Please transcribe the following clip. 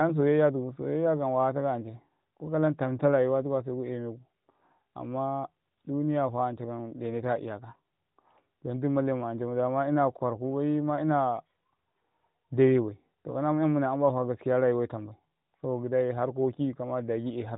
'yana soyayatuku soyayakam wayata ancai kulam tamta rayuwa ancakam ndene taka caɗaku don dumma lemma anca muda ma ina kwaro ku bai ma ina dawebai to kana mu yan munana ϓambayafa jire rayu tambay saboka ɡiɗaiharkoki kama daɡika 'yai